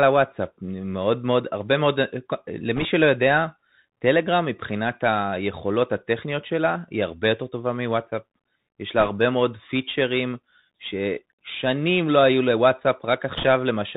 הוואטסאפ, מאוד מאוד, הרבה מאוד, למי שלא יודע, טלגרם מבחינת היכולות הטכניות שלה היא הרבה יותר טובה מוואטסאפ. יש לה הרבה מאוד פיצ'רים ששנים לא היו לוואטסאפ, רק עכשיו למשל